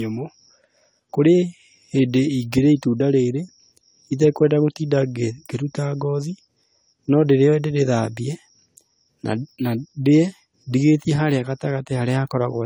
nyũmũ. Kũrĩ hĩndĩ ingĩrĩa itunda rĩrĩ, itekwenda gũtinda ngĩruta ngothi, no ndĩrĩoe ndĩrĩthambie, na na ndĩe, ndigĩtie harĩa gatagatĩ harĩa hakoragwo